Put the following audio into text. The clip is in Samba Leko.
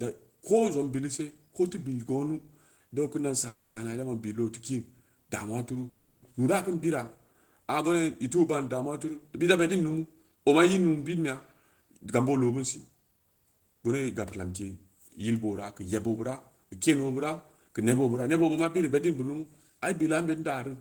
da, ko zongn bilu se, ko teu bil goonu, burau kin dan saana, bura baan bilo teu kiin, damuulla turu, nɓa kin bira, aga i tea baan damuwa turu bid da beddin namu, ooma i nuun bidn ɓeya, gam boo lo binsi, beuneu gad kamke yil boora, keu neb boo ɓira, neɓ boo bidd ma bid i beddin bu numu, ai bila n nuu n daro